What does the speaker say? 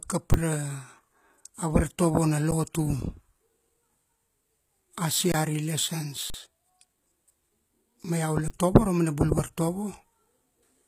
kap ra, a vartovo na lotu. A CRE lessons. Ma iau la tovo ra umana bul vartovo,